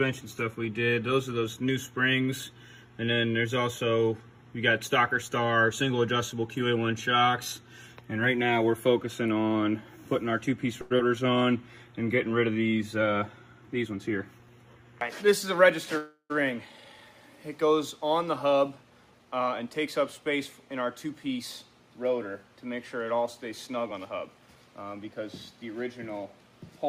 suspension stuff we did. Those are those new springs. And then there's also we got Stocker Star, single adjustable QA1 shocks. And right now we're focusing on putting our two-piece rotors on and getting rid of these, uh, these ones here. This is a register ring. It goes on the hub uh, and takes up space in our two-piece rotor to make sure it all stays snug on the hub um, because the original